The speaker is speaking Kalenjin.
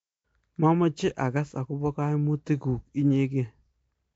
mameche akas akobo kaimutik kuk inyegei